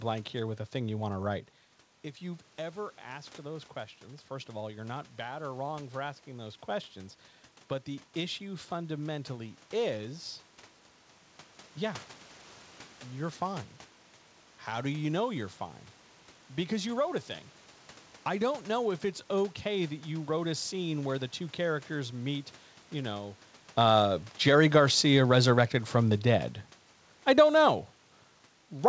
blank here with a thing you want to write? If you've ever asked those questions, first of all, you're not bad or wrong for asking those questions. But the issue fundamentally is yeah, you're fine. How do you know you're fine? Because you wrote a thing. I don't know if it's okay that you wrote a scene where the two characters meet, you know, uh, Jerry Garcia resurrected from the dead. I don't know. Write